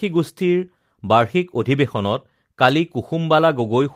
গোষ্ঠীৰ বাৰ্ষিক অধিৱেশনত কালি কুসুমবালা গগৈ